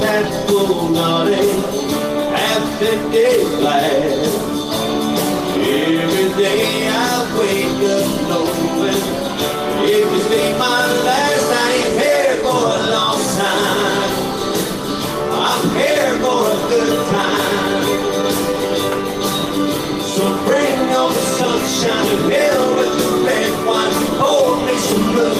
full, naughty, half day glad. Every day